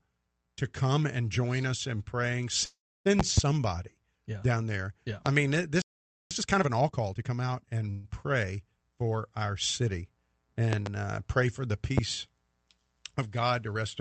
to come and join us in praying. Send somebody yeah. down there. Yeah. I mean, this is kind of an all call to come out and pray for our city and uh, pray for the peace of God to rest